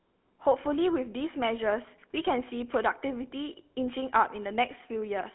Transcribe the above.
hopefully with these measures we can see productivity inching up in the next few years